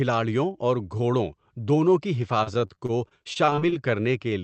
کھلاڑیوں اور گھوڑوں دونوں کی حفاظت کو شامل کرنے کے